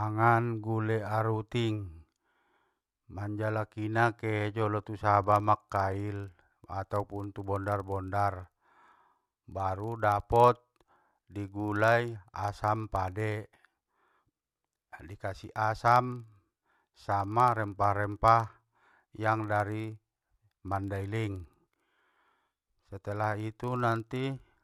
Mangan gule aruting, manjalakina kejolo tusaba makkail, atopun tu bondar bondar, baru dapot, digulai asam padeh, di kasih asam, sama rempah rempah, yang dari mandailing, setelah itu nanti,